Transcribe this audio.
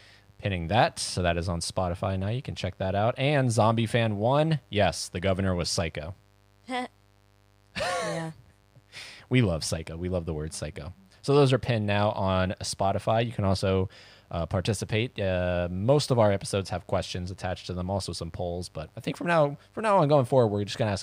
Pinning that, so that is on Spotify now. You can check that out. And Zombie Fan 1, yes, the governor was psycho. yeah. we love psycho. We love the word psycho. So those are pinned now on Spotify. You can also uh, participate. Uh, most of our episodes have questions attached to them, also some polls. But I think from now from now on going forward, we're just gonna ask